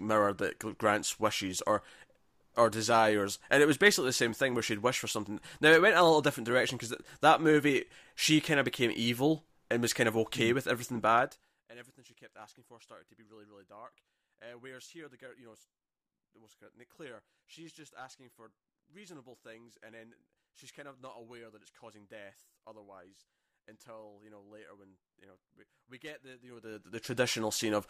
mirror that grants wishes, or or desires. And it was basically the same thing where she'd wish for something. Now, it went a little different direction because th- that movie, she kind of became evil and was kind of okay mm. with everything bad, and everything she kept asking for started to be really, really dark. Uh, whereas here, the girl, you know, what's her name, Claire, she's just asking for reasonable things, and then she's kind of not aware that it's causing death otherwise until you know later when you know we, we get the you know the the traditional scene of